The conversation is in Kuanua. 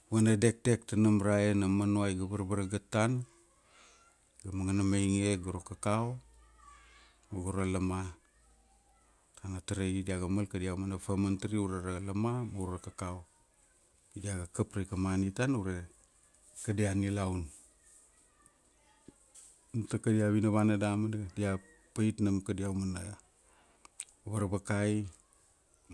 vana dekdek tanam ra e nam Manua iga varvaragat tana. Iga mangana mainge go ra kakao, ma go ra lama. Kan a tarai diaga mal kadia mana famantri ure ra lama ma ure ra kakao. Pi diaga kap raika mani tana ure kadia nilaun. Nam ka kadia vinavana damana, dia pait nam kadia mana varvakai,